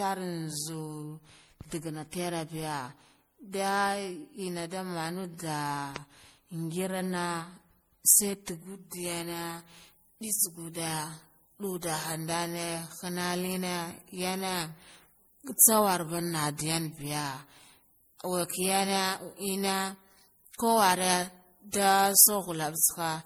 ngitare zuu ndigina tera biya nga enna damana da ngirna sai tugu diya nah ndistsugude dadahan done hana nele yane ntsawaden nade yanbiya wakiyane enna kwaware ndasu khulab tsaka